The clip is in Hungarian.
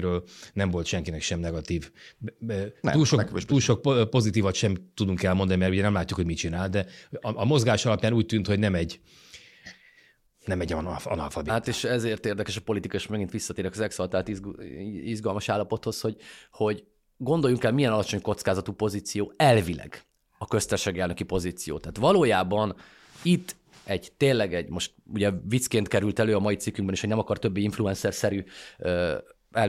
nem volt senkinek sem negatív. Nem, túl, sok, túl sok pozitívat sem tudunk elmondani, mert ugye nem látjuk, hogy mit csinál, de a, a mozgás alapján úgy tűnt, hogy nem egy nem egy analfabita. Hát és ezért érdekes a politika, és megint visszatérek az exaltált izgalmas állapothoz, hogy, hogy gondoljunk el, milyen alacsony kockázatú pozíció elvileg a köztársasági elnöki pozíció. Tehát valójában itt egy tényleg egy, most ugye viccként került elő a mai cikkünkben is, hogy nem akar többi influencer-szerű ö,